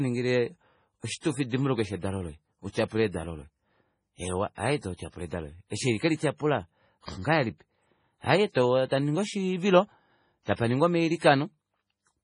ohaikuningile oshitufidimbuluko utyapule edalo loye eewa aaye twatyapula edalo lange eshi haikelityapula ongahelipi aaye tamuningi oshivilo tapaningwa omailikano